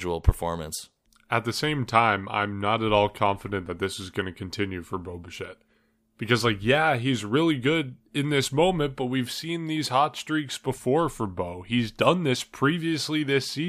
performance. At the same time, I'm not at all confident that this is going to continue for Bo because like yeah he's really good in this moment but we've seen these hot streaks before for bo he's done this previously this